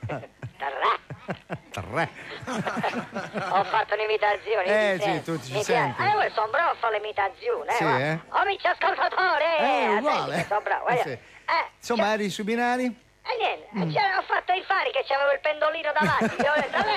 tre. tre. Ho fatto un'imitazione. Eh sì, sei. tu ci mi senti. Eh, voi sono bravo a fare l'imitazione. Sì, eh, va. eh? Amici ascoltatore! Eh, eh uguale. sono bravo. Sì. Eh, eh, Insomma, cioè... eri sui binari? E niente, mm. cioè, ho fatto i fari che c'avevo il pendolino davanti. Devo